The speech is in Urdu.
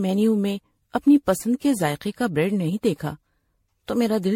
مینیو میں اپنی پسند کے ذائقے کا بریڈ نہیں دیکھا تو میرا دل